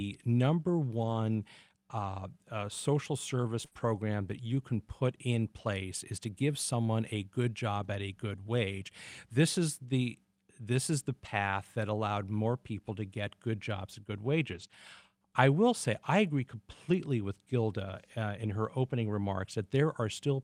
number one uh, a social service program that you can put in place is to give someone a good job at a good wage. This is the this is the path that allowed more people to get good jobs at good wages. I will say I agree completely with Gilda uh, in her opening remarks that there are still